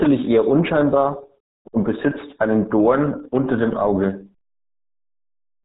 äußerlich eher unscheinbar und besitzt einen Dorn unter dem Auge.